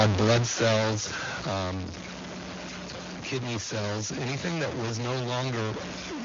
blood cells. Um, kidney cells, anything that was no longer